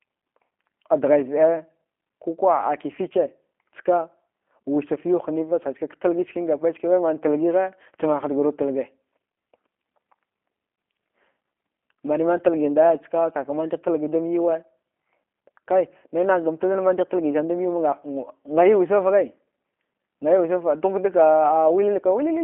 adghi vɗe kukuwa a akifiche ska wisaf yau hniva sghichkak kalgi chkane gabɗai chkane daman talghigha chamanha dgawir wud talge, maniman talghi ndaya ska kakamantigh talghi damyuwa kai nai nakamta zanmantigh talgi gamyuwma nga nga yau wisavafa kai ngayau wisavafa dghukadag a wililfa wilililil